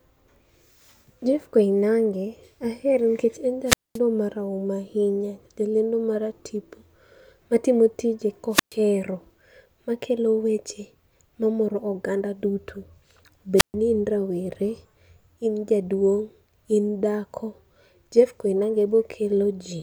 Jeff Koinange ahere nikech en marahuma ahinya, jalendo maratipo ma timo tije kohero. Ma kelo weche ma moro oganda duto, ni in rawere, in jaduong', in dhako, Jeff Koinange bokelo ji